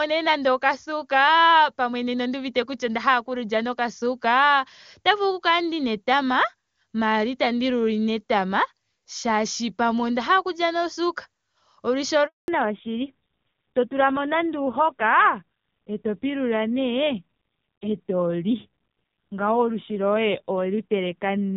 nee nando okasuuka. pamwe nena onda uvite kutya onda hala oku lu lya nokasuuka. ote vulu okukala ndina etama maara itandi lu li netama molwaashoka pamwe onda hala okulya nosuuka. Olwishi olwaanawa shili. to tulamo nando uuhoka eto pilula nee eto li. Ngawo olwishi loye owelu teleka